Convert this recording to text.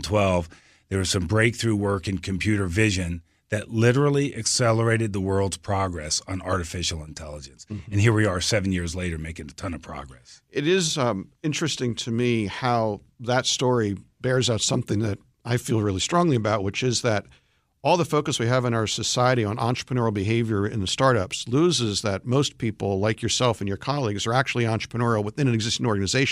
there was some breakthrough work in computer vision that literally accelerated the world's progress on artificial intelligence. Mm-hmm. And here we are seven years later making a ton of progress. It is um, interesting to me how that story bears out something that I feel really strongly about, which is that all the focus we have in our society on entrepreneurial behavior in the startups loses that most people, like yourself and your colleagues, are actually entrepreneurial within an existing organization,